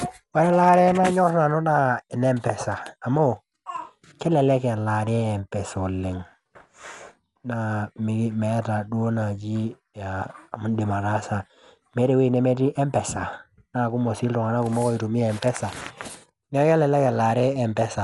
Ore elaare nanyor nanu naa ene M-Pesa amu kelelek elaare e M-Pesa oleng', naa meeta duo naji enindim ataasa. Meeta ewuei nemetii M-Pesa, naa kumok sii iltung'anak oitumia M-Pesa, niaku kelelek elaare e M-Pesa